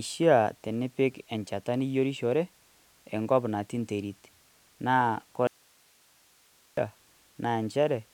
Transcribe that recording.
Meishaa tenipik encheta niyierishore enkop natii enterit. Naa naa nchere,